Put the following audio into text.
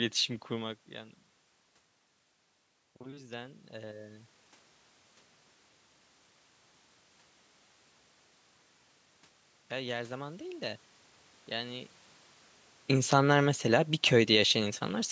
İletişim kurmak yani o yüzden e, ya yer zaman değil de yani İnsanlar mesela bir köyde yaşayan insanlar